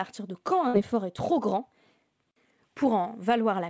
partir de quand un effort est trop grand pour en valoir la